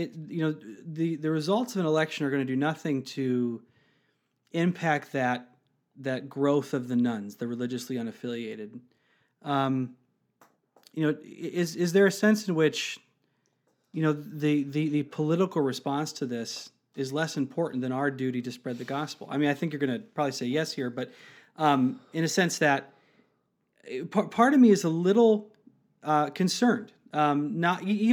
you know the the results of an election are going to do nothing to impact that that growth of the nones, the religiously unaffiliated. Um, you know, is is there a sense in which, you know, the, the the political response to this is less important than our duty to spread the gospel? I mean, I think you're going to probably say yes here, but um, in a sense that eh, part, part of me is a little uh, concerned um, not even